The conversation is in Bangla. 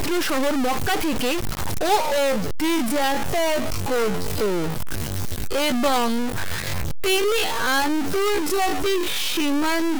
শহর মক্কা থেকে ও অবধি যাতায়াত করত এবং তিনি আন্তর্জাতিক সীমান্তে